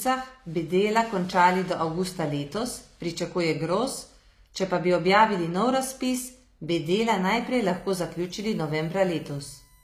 bi dela končali do avgusta letos, pričakuje Gros, če pa bi objavili nov razpis bi dela najprej lahko zaključili novembra letos.